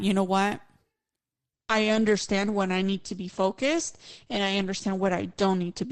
you know what? I understand when I need to be focused and I understand what I don't need to be